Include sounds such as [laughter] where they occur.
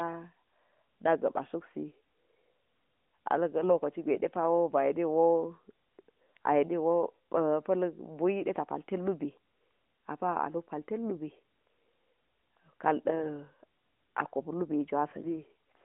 nak ga̱pa̱ suksi harka̱ lokoci gwaiɗe pawa̱i ba̱ yeniwo, ayeniwo [hesitation] bumi ta̱ pa̱ltet lubi apa̱ aluk pa̱ltet lubi ka̱lɗa akop lubi jwa̱sa̱n miyi